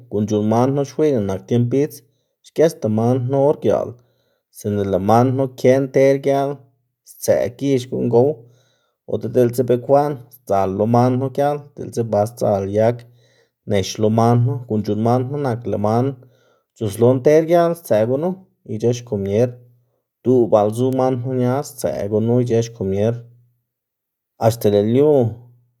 guꞌn c̲h̲uꞌnn man knu xwiyná nak tiemb bidz xgesda man knu or giaꞌl, sinda lëꞌ man knu kë nter giaꞌl stsë' gix guꞌn gow ota diꞌltsa bekwaꞌn sdzal lo man knu giaꞌl. Diꞌltsa ba sdzal yag nex lo man knu guꞌn c̲h̲uꞌnn man knu nak lëꞌ man c̲h̲uslo nter giaꞌl stsëꞌ gunu ic̲h̲ë xkomier, duꞌ baꞌl zu man knu ñaz stsëꞌ gunu ic̲h̲ë xkomier, axta lëꞌ lyu